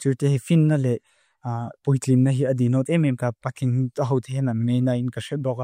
maturity hei finna le, poitlim nahi adinot emem ka paking tahut hiena meina inkasheboga.